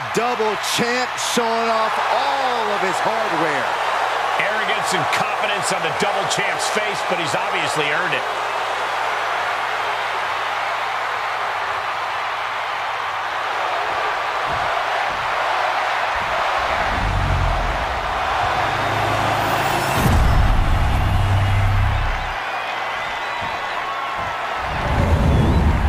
double champ showing off all of his hardware. Arrogance and confidence on the double champ's face, but he's obviously earned it.